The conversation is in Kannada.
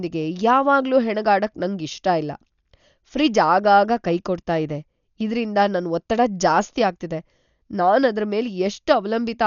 ಯಾವಾಗ್ಲೂ ಹೆಣಗಾಡಕ್ ನಂಗ್ ಇಷ್ಟ ಇಲ್ಲ. ಫ್ರಿಜ್ ಆಗಾಗ ಕೈ ಕೊಡ್ತಾ ಇದೆ ಇದ್ರಿಂದ ನನ್ ಒತ್ತಡ ಜಾಸ್ತಿ ಆಗ್ತಿದೆ; ನಾನ್ ಅದ್ರ ಮೇಲೆ ಎಷ್ಟ್ ಅವಲಂಬಿತ